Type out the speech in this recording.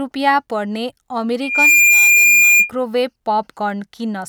रुपियाँ पर्ने American garden microwave popcorn किन्न